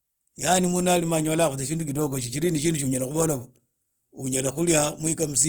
yaani muntu na anyola shinti shitokho tsia muntu anayala khubola unyala khulia mwikha